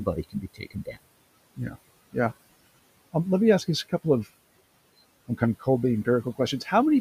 anybody can be taken down. Yeah. Yeah. Um, let me ask you a couple of, I'm um, kind of coldly empirical questions. How many